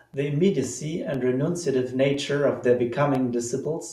the immediacy and renunciative nature of their becoming disciples